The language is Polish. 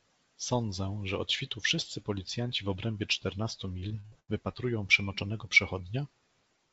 "Sądzę, że od świtu wszyscy policjanci w obrębie czternastu mil wypatrują przemoczonego przechodnia?"